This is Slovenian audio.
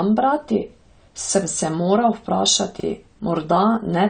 brati, sem se moral vprašati, morda ne